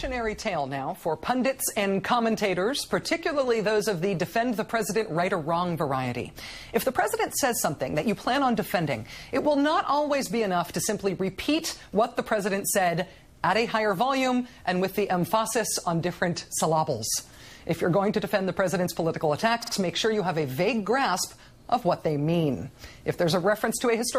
cautionary tale now for pundits and commentators, particularly those of the defend the president right or wrong variety. If the president says something that you plan on defending, it will not always be enough to simply repeat what the president said at a higher volume and with the emphasis on different syllables. If you're going to defend the president's political attacks, make sure you have a vague grasp of what they mean. If there's a reference to a historical